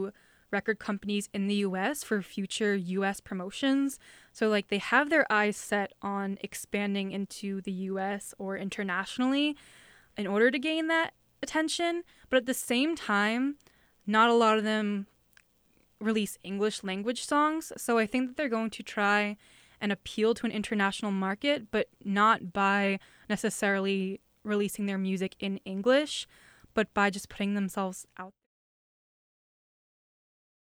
record companies in the US for future US promotions. So, like, they have their eyes set on expanding into the US or internationally in order to gain that attention. But at the same time, not a lot of them release English language songs. So I think that they're going to try and appeal to an international market, but not by necessarily releasing their music in English, but by just putting themselves out there more. Uh, I know